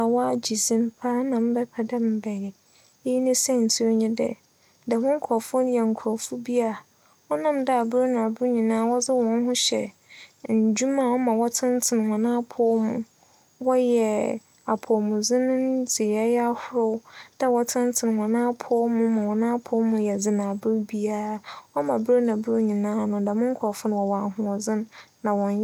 a wͻagye dzin paa na mebɛpɛ dɛ mebɛyɛ. Iyi ne siantsir nye dɛ, dɛm nkorͻfo no yɛ nkorͻfo bi a ͻnam dɛ aber na aber nyinaa wͻdze hͻn ho hyɛ ndwuma a ͻma wͻtsentsen hͻn apͻw mu no, wͻyɛ apͻwmudzen ndzeyɛɛ ahorow dɛ wͻtsentsen hͻn apͻw mu ma hͻn apͻw mu yɛ dzen aber biara no, ͻma ber na ber biara dɛm nkorͻfo no wͻwͻ ahoͻdzen na